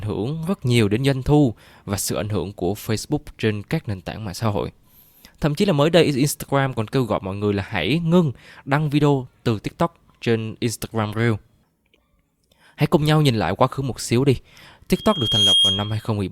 hưởng rất nhiều đến doanh thu và sự ảnh hưởng của Facebook trên các nền tảng mạng xã hội. Thậm chí là mới đây Instagram còn kêu gọi mọi người là hãy ngưng đăng video từ TikTok trên Instagram Reel. Hãy cùng nhau nhìn lại quá khứ một xíu đi TikTok được thành lập vào năm 2017